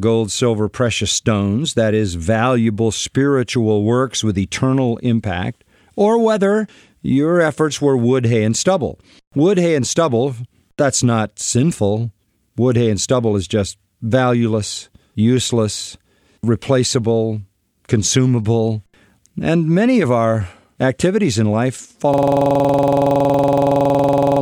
gold, silver, precious stones, that is, valuable spiritual works with eternal impact, or whether your efforts were wood, hay, and stubble. Wood, hay, and stubble, that's not sinful. Wood, hay, and stubble is just valueless, useless, replaceable, consumable. And many of our activities in life fall so